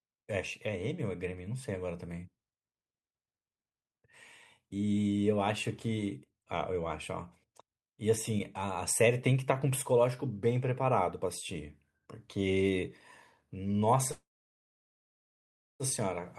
É, acho- é Emmy ou é Grêmio? Não sei agora também. E eu acho que. Ah, eu acho, ó. E assim, a, a série tem que estar com o psicológico bem preparado pra assistir. Porque, nossa senhora,